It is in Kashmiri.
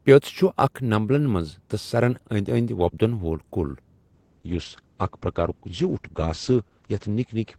پیٔٛژ چھُ اَکھ نمبلن مَنٛز تہٕ سرَن أنٛدؠ أنٛدؠ وۄپدن وول کُل یُس اَکھ پرٛکارُک زیٛوٗٹھ گاسہٕ یَتھ نِکؠ نِکؠ